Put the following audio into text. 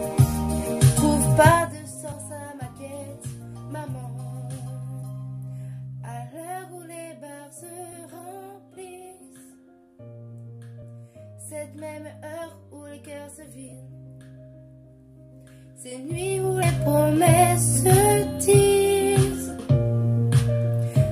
Trouve pas de sens à ma quête, maman. cette même heure où les cœurs se vident, ces nuits où les promesses se disent,